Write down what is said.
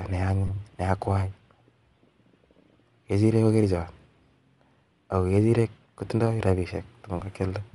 neakwai, kechirek ko kerichot ak kechirek kotindo rabinik ingealdaa